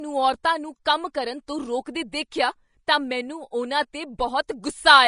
ਨੂੰ ਔਰਤਾਂ ਨੂੰ ਕੰਮ ਕਰਨ ਤੋਂ ਰੋਕਦੇ ਦੇਖਿਆ, ਤਾਂ ਮੈਨੂੰ ਉਨ੍ਹਾਂ 'ਤੇ ਬਹੁਤ ਗੁੱਸਾ ਆਇਆ।